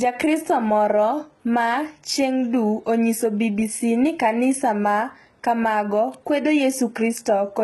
Jakristo moro ma Chengdu onyiso BBC ni kanisa ma kamago "kwedo Yesu Kristo